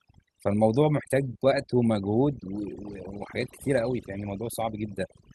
فالموضوع محتاج وقت ومجهود و... و... وحاجات كتيرة قوي فاهم الموضوع صعب جدا